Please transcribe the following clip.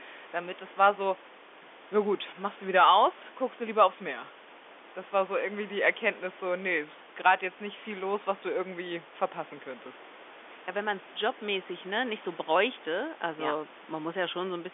damit das war so, ja gut, machst du wieder aus, guckst du lieber aufs Meer. Das war so irgendwie die Erkenntnis so, nee, ist gerade jetzt nicht viel los, was du irgendwie verpassen könntest. Ja, wenn man es jobmäßig ne, nicht so bräuchte, also ja. man muss ja schon so ein